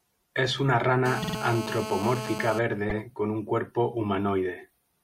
Es una rana antropomórfica verde con un cuerpo humanoide.